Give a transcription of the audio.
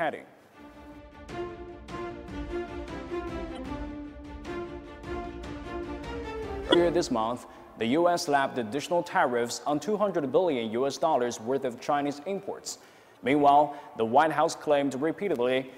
heading. Earlier this month, the U.S. slapped additional tariffs on 200 billion U.S. dollars worth of Chinese imports. Meanwhile, the White House claimed repeatedly